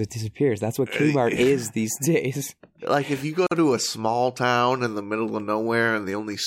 it disappears. That's what Kmart is these days. Like if you go to a small town in the middle of nowhere, and the only